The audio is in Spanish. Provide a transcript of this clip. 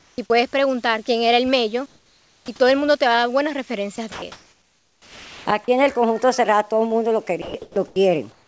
y puedes preguntar quién era el mello y todo el mundo te va a dar buenas referencias de él. Aquí en el conjunto cerrado todo el mundo lo, lo quiere.